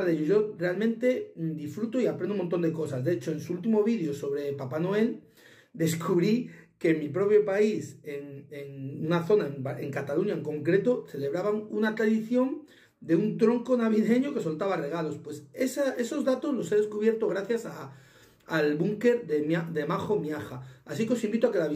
de ellos. Yo realmente mm, disfruto y aprendo un montón de cosas. De hecho, en su último vídeo sobre Papá Noel, descubrí que en mi propio país, en, una zona, en, Cataluña en concreto, celebraban una tradición de un tronco navideño que soltaba regalos. Pues esos datos los he descubierto gracias al búnker de, Majo Miaja. Así que os invito a que la